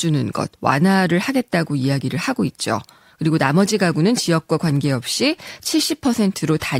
것 완화를 하겠다고 이야기를 하고 있죠. 그리고 나머지 가구는 지역과 관계없이 70%로